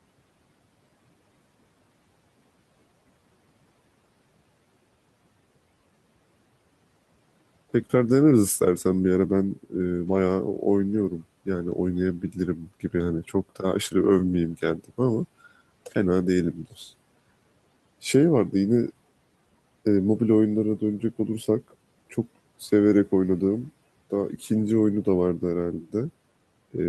Tekrar deneriz istersen bir ara ben e, bayağı oynuyorum. Yani oynayabilirim gibi hani çok da aşırı övmeyeyim kendim ama fena değilimdir. Şey vardı yine e, mobil oyunlara dönecek olursak çok severek oynadığım hatta ikinci oyunu da vardı herhalde.